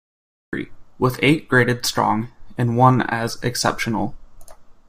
"satisfactory", with eight graded "strong" and one as "exceptional".